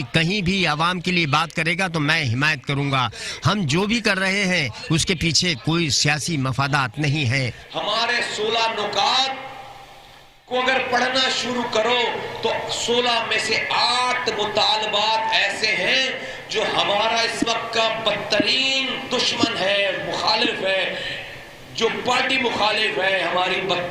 کہیں بھی عوام کے لیے بات کرے گا تو میں حمایت کروں گا ہم جو بھی کر رہے ہیں اس کے پیچھے کوئی سیاسی مفادات نہیں ہے ہمارے سولہ نکات کو اگر پڑھنا شروع کرو تو سولہ میں سے آٹھ مطالبات ایسے ہیں جو ہمارا اس وقت کا بدترین دشمن جو پارٹی مخالف ہے ہماری